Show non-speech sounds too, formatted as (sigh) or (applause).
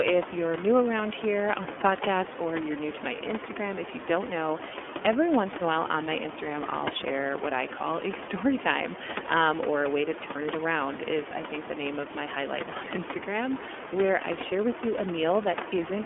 if you're new around here on the podcast or you're new to my Instagram, if you don't know, every once in a while on my Instagram, I'll share what I call a (laughs) story time um, or a way to turn it around, is I think the name of my highlight on (laughs) Instagram, where I share with you a meal that isn't